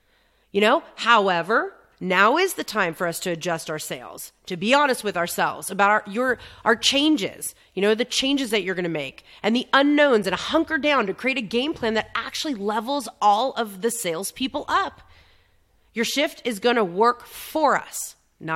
You know, however, now is the time for us to adjust our sales, to be honest with ourselves about our your our changes, you know, the changes that you're going to make and the unknowns and hunker down to create a game plan that actually levels all of the salespeople up. Your shift is going to work for us, not